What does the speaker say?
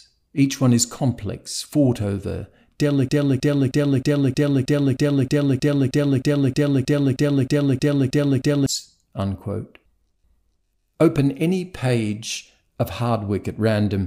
Each one is complex, fought over, delicately words. Unquote. Open any page of Hardwick at random,